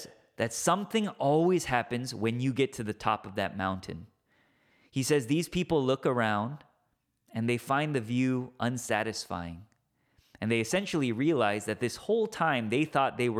that something always happens when you get to the top of that mountain. He says these people look around and they find the view unsatisfying. And they essentially realize that this whole time they thought they were